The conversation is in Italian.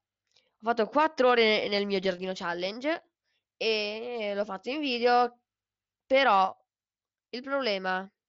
fatto 4 ore nel mio giardino challenge e l'ho fatto in video, però il problema